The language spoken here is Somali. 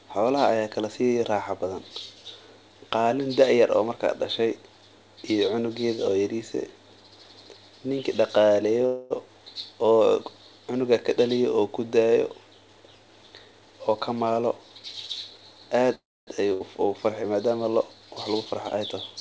aad ayeey ukala raaxa badan yihiin, aad ayuu ugu farxi madama wax lagu farxo aay tahay.